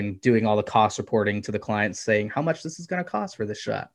and doing all the cost reporting to the clients saying how much this is going to cost for this shot